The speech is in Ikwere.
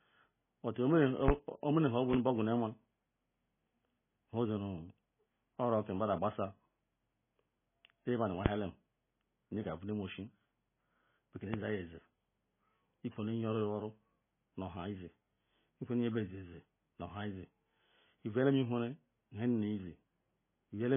but omene nu obu nu be qwuruma huojinu nu oroken bene-aqbesa elemadu maluale, nyeka vutem oshen be keye aziya ezi, ikun nu nye. Ruoru nu oha izi ifu nye ziezi nu oha izi evuyalam iwe ra nu ha nneyizi ivuyalem